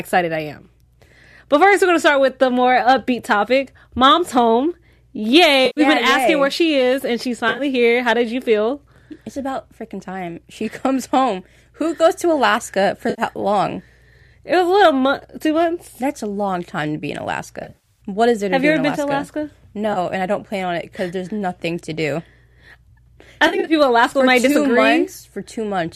excited I am. But first, we're going to start with the more upbeat topic Mom's home. Yay. yeah, been asking yay. where she is, and she's finally here. How did you feel? It's about freaking time. She comes home. Who goes to Alaska for that long? It was a a month, two months. That's a long time to be in Alaska. What is it? Have you ever been to Alaska? No, and I don't plan on it because there's nothing to do. I think the people in Alaska for might two disagree. Months, for two months,